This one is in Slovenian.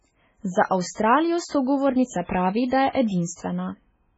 Za Avstralijo sogovornica pravi, da je edinstvena.